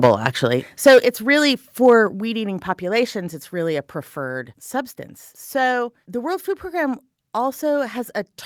actually. So it's really for wheat eating populations. It's really a preferred substance. So the World Food Program also has a